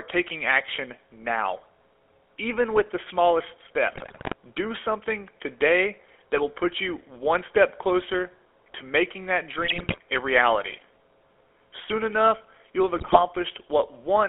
taking action now. Even with the smallest step, do something today that will put you one step closer to making that dream a reality. Soon enough, you'll have accomplished what once